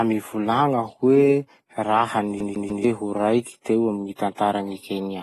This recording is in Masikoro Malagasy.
mivolagna hoe raha-niseho raiky teo amy gny tantaran'i Kenya?